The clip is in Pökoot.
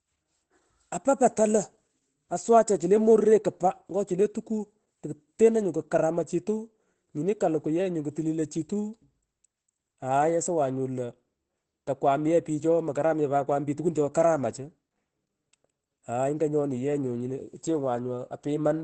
asachsachan chule morure kpa nyochule tuku tokuteno nyu kukaramachitu nyini kaluku yenyu kutulilochitu aay asowanyu io takwam yee pich makamnye pat kwam pich tukun chokaramachu aay nganyoniyenyu nyino ochengwan nyu apiman